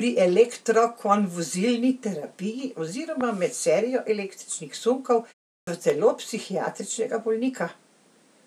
pri elektrokonvulzivni terapiji oziroma med serijo električnih sunkov v telo psihiatričnega bolnika?